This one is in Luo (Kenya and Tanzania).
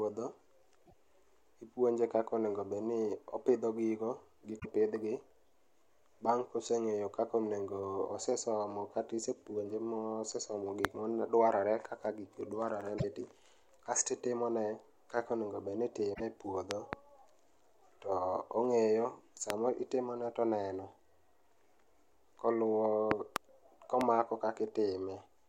puodho ,ipuonje kaka onego obedni opidho gigo gi opidhgi. Bang' kosengeyo kaka onego ,osesomo kata isepuonjo ma osepuonjo gikma dwarore kaka gigi dwaroe asto itimone kaka onego bedni itimo e puodho to ongeyo ,sama itimone to oneno koluwo ,komako kaka itime